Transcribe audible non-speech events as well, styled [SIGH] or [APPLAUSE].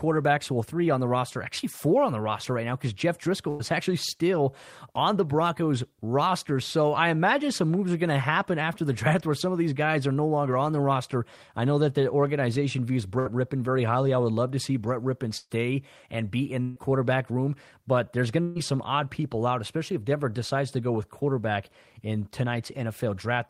quarterbacks, well, three on the roster, actually four on the roster right now because Jeff Driskel is actually still on the Broncos roster. So I imagine some moves are going to happen after the [LAUGHS] draft where some of these guys are no longer on the roster. I know that the organization views Brett Rypien very highly. I would love to see Brett Rypien stay and be in that quarterback room, but there's going to be some odd people out, especially if Denver decides to go with quarterback in tonight's NFL draft.